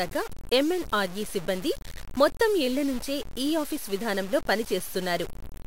శాఖ ఎంఎన్ఆర్ఇ సిబ్బంది మొత్తం ఇళ్ల నుంచే ఇ ఆఫీస్ విధానంలో పని చేస్తున్నారు.